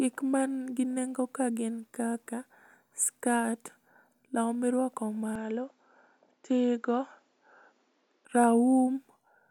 Gik man gi nengo ka gin kaka skat, law miruako malo, tigo, raum,